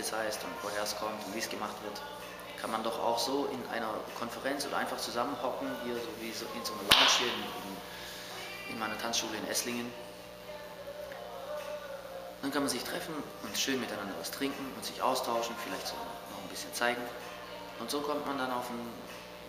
das heißt und woher es kommt und wie es gemacht wird kann man doch auch so in einer Konferenz oder einfach zusammenhocken, hier so wie so in so einer Lounge hier in, in, in meiner Tanzschule in Esslingen. Dann kann man sich treffen und schön miteinander was trinken und sich austauschen, vielleicht so noch ein bisschen zeigen. Und so kommt man dann auf einen,